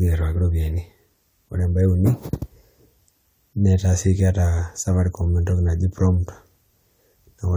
airhiwaki iropiani Ore em'bae euni nitoki sii ataa Safaricom entoki naji promt naa